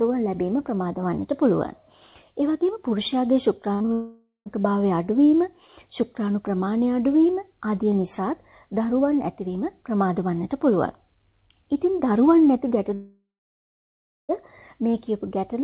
දරුවන් ලැබීම ප්‍රමාද වන්නට පුළුවන්. ඒ වගේම පුරුෂයාගේ ශුක්‍රාණු භාවය අඩුවීම, ශුක්‍රාණු ප්‍රමාණය අඩුවීම ආදී නිසාත් දරුවන් ඇතිවීම ප්‍රමාද වන්නට පුළුවන්. ඉතින් දරුවන් නැති ගැටලුවෙන් මේ කියපු ගැටලු